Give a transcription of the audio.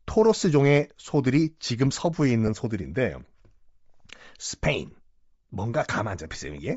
토로스 종의 소들이 지금 서부에 있는 소들인데 스페인 뭔가 가만 잡히세요 이게?